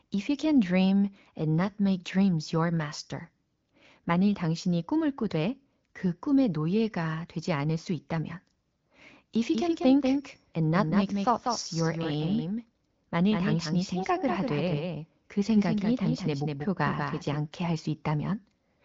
If you can dream and not make dreams your master. 만일 당신이 꿈을 꾸되 그 꿈의 노예가 되지 않을 수 있다면 If you can think and not make thoughts your aim. 만일 당신이 생각을 하되 그 생각이 당신의 목표가 되지 않게 할 수 있다면